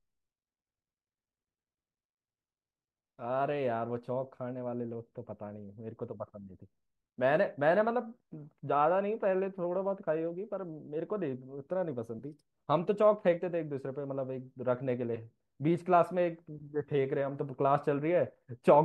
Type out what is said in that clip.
अरे यार वो चौक खाने वाले लोग तो पता नहीं मेरे को तो पसंद नहीं थी मैंने मैंने मतलब ज्यादा नहीं पहले थोड़ा बहुत खाई होगी पर मेरे को नहीं उतना नहीं पसंद थी हम तो चौक फेंकते थे एक दूसरे पे मतलब एक रखने के लिए बीच क्लास में एक फेंक रहे हैं हम तो क्लास चल रही है चौक